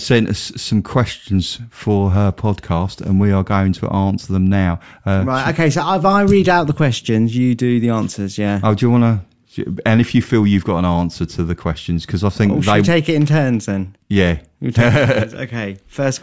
sent us some questions for her podcast, and we are going to answer them now. Uh, right. Okay. So if I read out the questions, you do the answers. Yeah. Oh, do you want to? And if you feel you've got an answer to the questions, because I think oh, well, they take it in turns. Then. Yeah. okay. First